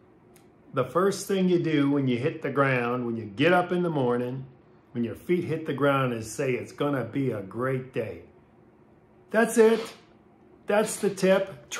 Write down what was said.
the first thing you do when you hit the ground, when you get up in the morning, when your feet hit the ground and say it's going to be a great day. That's it. That's the tip.